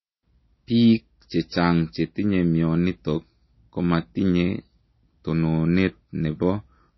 Piik chechang chetinye mionitook komatinyee tononet neboo